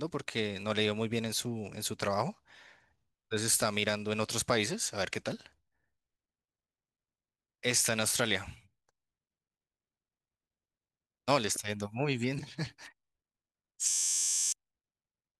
porque no le dio muy bien en su, en su trabajo. Entonces está mirando en otros países, a ver qué tal. Está en Australia. No, le está yendo muy bien. Sí.